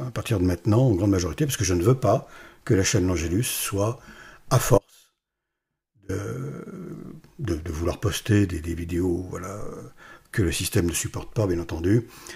partir de maintenant, en grande majorité, parce que je ne veux pas que la chaîne Langelus soit à force de, vouloir poster des, vidéos voilà, que le système ne supporte pas, bien entendu,